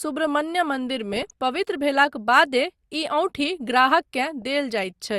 सुब्रह्मण्य मन्दिरमे पवित्र भेलाक बादे ई औँठी ग्राहककेँ देल जाइत छै।